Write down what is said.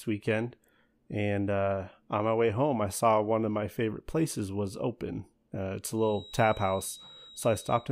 weekend and uh, on my way home I saw one of my favorite places was open. Uh, it's a little tap house. So I stopped